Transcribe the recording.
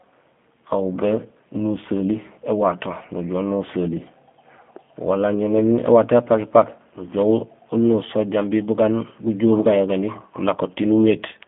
aw bénusohali éwato nujoow unusohali wala cé nang éwato yayu épagipak nujoow unuso jambi bugaan gujool bun gayogéni nulako tiin uwéét